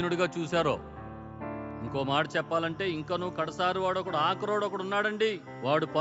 బలహీనుడిగా చూశారో ఇంకో మాట చెప్పాలంటే ఇంకనూ కడసారు వాడు ఒకడు ఆకరోడు ఒకడు ఉన్నాడండి వాడు